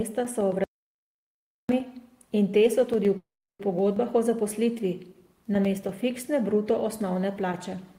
mesta so in te so tudi v pogodbah o zaposlitvi, namesto fiksne bruto osnovne plače.